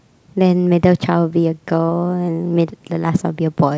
then middle child be a girl and made the last will be a boy